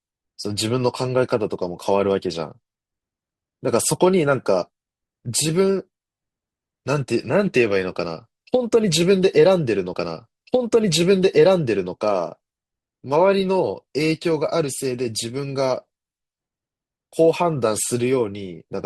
その自分の考え方とかも変わるわけじゃん。だからそこになんか、自分、なんて、なんて言えばいいのかな。本当に自分で選んでるのか、周りの影響があるせいで自分がこう判断するように、なんか